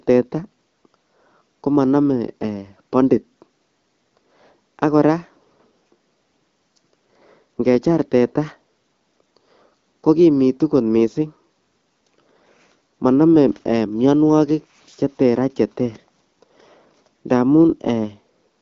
teta komonome ee bondit ak koraa ingechar teta kokimitu kot missing' monome mionuokik cheterter aj cheterter ndamun eeh